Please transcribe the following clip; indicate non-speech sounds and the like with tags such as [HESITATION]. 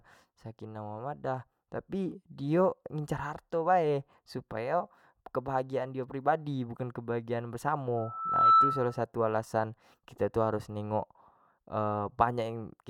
sakinah, mawaddah tapi ngincar harto bae supayo kebahagiaan dio pribadi bukan kebahagiaan bersamo nah itu salah satu alas an kito tu harus ningok [HESITATION] banyak yang harus